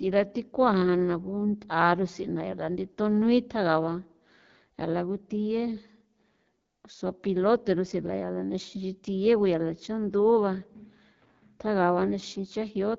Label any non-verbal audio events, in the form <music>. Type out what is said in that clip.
nt'ira thikuan ja na bon t'aro sin narandito nui jitjagua a la guthiye zopilote gusira gua ya la nixin thie ba guya la cha ndu ba <noise> tjaga ba nixin chajion